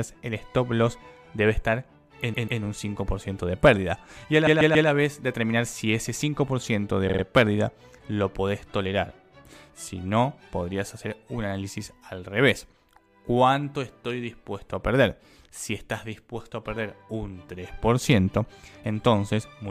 el stop loss debe estar en un 5% de pérdida y a la vez determinar si ese 5% de pérdida lo podés tolerar. Si no, podrías hacer un análisis al revés. ¿Cuánto estoy dispuesto a perder? Si estás dispuesto a perder un 3%, entonces